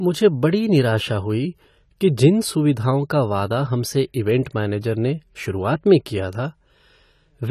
मुझे बड़ी निराशा हुई कि जिन सुविधाओं का वादा हमसे इवैंट मैनेजर ने शुरुआत में किया था